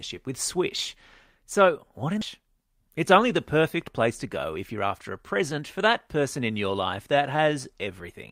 with Swysh. So, what in It's only the perfect place to go if you're after a present for that person in your life that has everything.